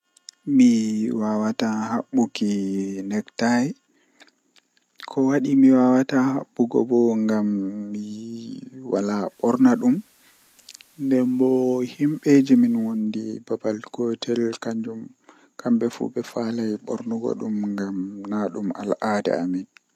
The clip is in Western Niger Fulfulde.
Ndikkinami mi wona haa ailan feere am ngam wawan tomi wadi sa'a mi tokki laabiiji mi munyi mi yari bone mi wawan mi hisa egaa bawo nden tomi hisi bo woodi kubaruuji duddi jei mi yeccata himbe mi hokka be habaru, Amma nganyo am tomidon wondi be maako mi wadan no o wattafu o laara o nawna mi malla o mbarami.